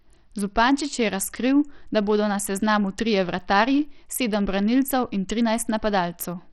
Zupančič je razkril, da bodo na seznamu trije vratarji, sedem branilcev in trinajst napadalcev.